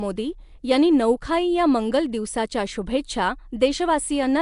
मोदी यांनी नऊखाई या मंगल दिवसाच्या शुभेच्छा देशवासीयांना